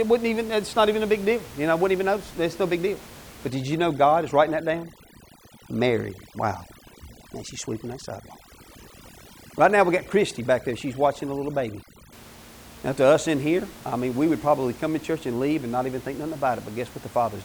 wouldn't even, it's not even a big deal. You know, I wouldn't even notice. It's no big deal. But did you know God is writing that down? Mary. Wow. Man, she's sweeping that sidewalk. Right now, we got Christy back there. She's watching a little baby. Now, to us in here, I mean, we would probably come to church and leave and not even think nothing about it. But guess what the father's